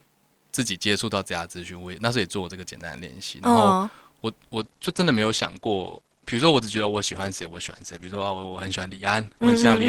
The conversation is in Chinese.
自己接触到这家咨询，我也那时候也做这个简单的练习，然后我我就真的没有想过，比如说我只觉得我喜欢谁，我喜欢谁，比如说啊，我我很喜欢李安，我很像李